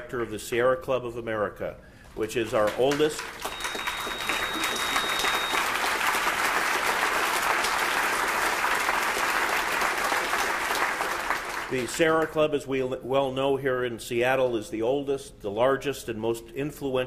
of the Sierra Club of America, which is our oldest The Sierra Club, as we well know here in Seattle, is the oldest, the largest, and most influential